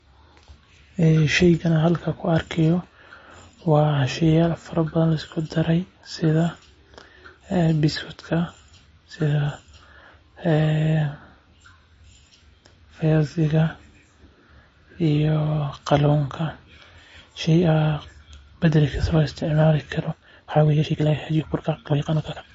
Sheygani aan halkan ku arkaa haayo waa sheeyal badan oo lisku daray sida buskudka fiyaasiga iyo kaluunka.